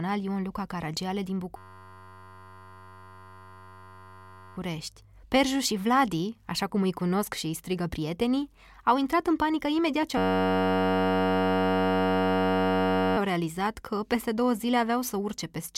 Ion Luca Caragiale din București. Perju și Vladi, așa cum îi cunosc și îi strigă prietenii, au intrat în panică imediat ce au realizat că peste două zile aveau să urce pe